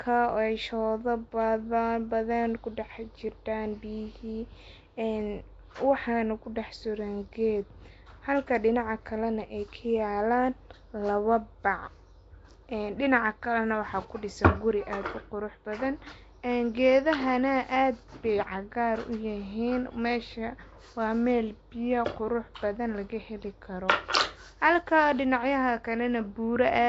ooy shoodha badhaan ku dax jidan biyihii een waxan ku dax suran geedh, halka dinaca kale na ku yaalan lawa baac een dinaca kale na waxaa ku disan gurii aad u qurux badhan, geedha na aad baay cagaar u yihin meesha wa meel biya qurux badhan laga heli karo, halka dinac yadha kale na buura